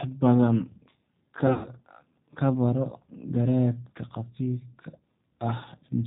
badan ka baro garaadka khafiifka ah